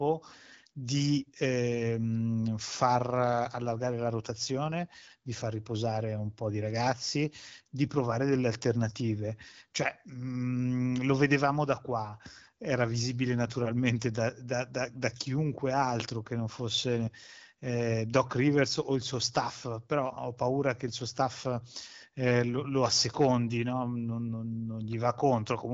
di ehm, far allargare la rotazione, di far riposare un po' di ragazzi, di provare delle alternative. Cioè, mh, mm, lo vedevamo da qua era visibile naturalmente da, da, da, da chiunque altro che non fosse eh, Doc Rivers o il suo staff, però ho paura che il suo staff eh, lo, lo, assecondi, no? non, non, non, gli va contro,